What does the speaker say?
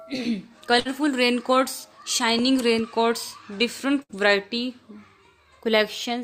colourful raincoats shining raincoats different variety collections